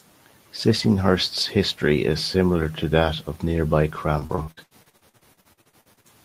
Sissinghurst's history is similar to that of nearby Cranbrook.